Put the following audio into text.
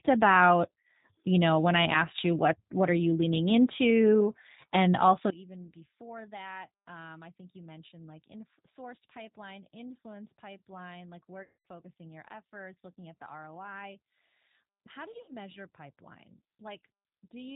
about, you know, when I asked you what what are you leaning into and also even before that um, i think you mentioned like inf- sourced pipeline influence pipeline like where focusing your efforts looking at the roi how do you measure pipeline like do